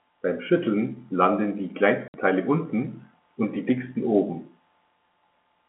Beim Schütteln landen die kleinsten Teile unten und die dicksten oben.